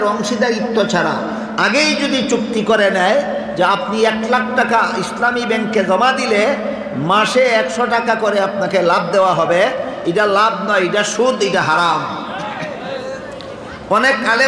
অংশীদারিত্ব ছাড়া আগেই যদি চুক্তি করে নেয় যে আপনি এক লাখ টাকা ইসলামী ব্যাংকে জমা দিলে মাসে একশো টাকা করে আপনাকে লাভ দেওয়া হবে এটা লাভ নয় এটা সুদ এটা হারাম অনেক